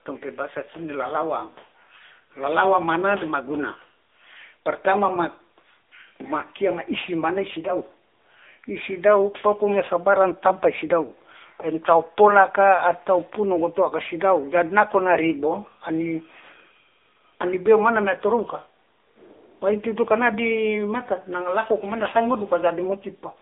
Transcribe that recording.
tong p bahasa sini lalawang lalawang mana dema guna pertama ma isi mane isi dau isi dau pokonya sabarang tampa isi dau entah o polaka atau pun ogotoaka isi dau jadi nako na ribo ani ani bio mane mia torou ka ma inti mane dokana de mata nanga lako ko mana da sang ngoduka jadi musti